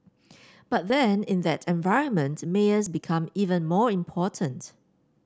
but then in that environment mayors become even more important